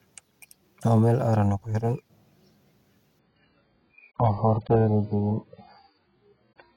oo meel aaran ah kuxiran oo hortooda lajoogin